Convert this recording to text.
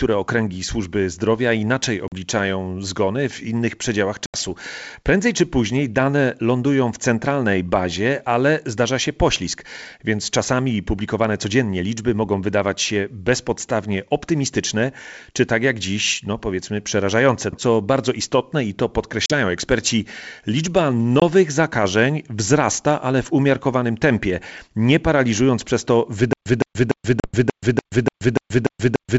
okręgi służby zdrowia inaczej obliczają zgony w innych przedziałach czasu. Prędzej czy później dane lądują w centralnej bazie, ale zdarza się poślizg, więc czasami publikowane codziennie liczby mogą wydawać się bezpodstawnie optymistyczne, czy tak jak dziś, no powiedzmy przerażające. Co bardzo istotne i to podkreślają eksperci, liczba nowych zakażeń wzrasta, ale w umiarkowanym tempie. Nie paraliżuje obniżując przez to wydajności